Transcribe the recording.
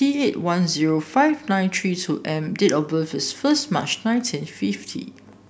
T eight one zero five nine three two M date of birth is first March nineteen fifty